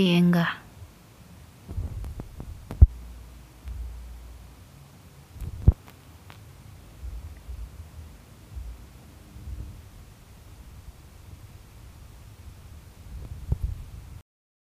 en gaa